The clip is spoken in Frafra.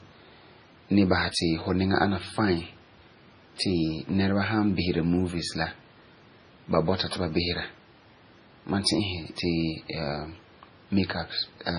duma mɛ ti la basɛ ti nɛreba san bisera movies la ba bɔta ti ba bisera. Ma ti'isi ti makeup